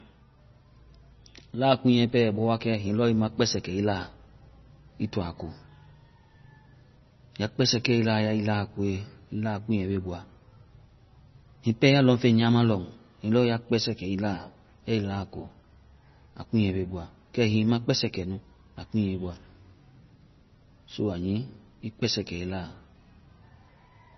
La kunyɛ pɛ ai bɔ wakɛ hiŋi lɔ ii ma kpɛsɛ kɛ ii la ii to aa ko. Ya kpɛsɛ kɛ ii la, ya koe, ii la kunyɛ be bɔa. Hiŋi pɛ ya lɔŋfeŋ nyama lɔŋ, hiŋi lɔ ya kpɛsɛ kɛ ii la, ya ii la ko, aa kunyɛ be bɔa. Kɛ hiŋi ii ma kpɛsɛ kɛ nu, aa kunyɛ bɔa. So aa nyii ii kpɛsɛ kɛ ii la.